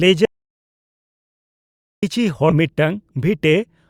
laser ᱠᱤᱪᱷᱤ ᱦᱚᱲ ᱢᱤᱫᱴᱟᱝ